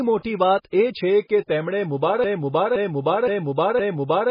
મોટી વાત એ છે કે તેમણે મુબારકપુરને